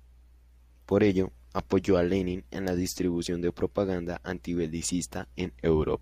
Por ello, apoyó a Lenin en la distribución de propaganda antibelicista en Europa.